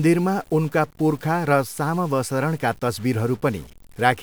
मन्दिरमा उनका पुर्खा र सामवसरणका तस्विरहरू पनि